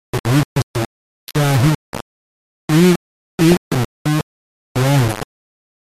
रूप से चाही कि ऊ एक धूप वाला